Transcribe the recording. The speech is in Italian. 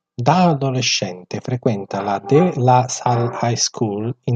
Da adolescente frequenta la 'De La Salle High School' in